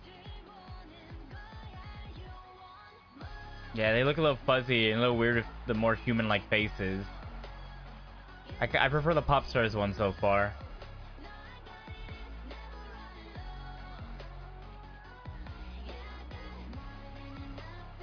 Yeah, they look a little fuzzy and a little weird with the more human-like faces. I, I prefer the Pop Stars one so far.